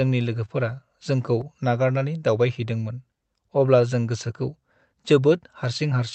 जोंनि लोगोफोरा जोंखौ नागारनानै दावबायहैदोंमोन, अब्ला जों गोसोखौ जोबोद हारसिं-हारसिं